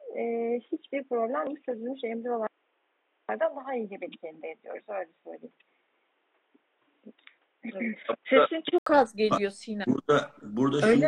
e, hiçbir problem hiç çözülmüş embriyolardan daha iyi gebelik elde ediyoruz. Öyle söyleyeyim. Sesin çok az geliyor Sinan. Burada, burada Öyle